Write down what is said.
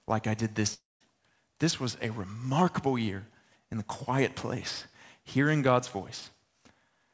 like I did this This was a remarkable year in the quiet place, hearing God's voice.